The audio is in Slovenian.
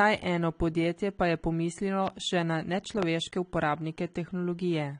Vsaj eno podjetje pa je pomislilo še na nečloveške uporabnike tehnologije.